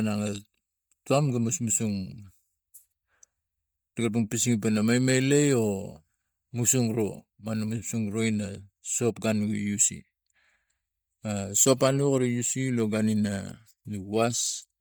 managa tuam ga mosmosong malmalai no use sop alu gare usle lo gun ina was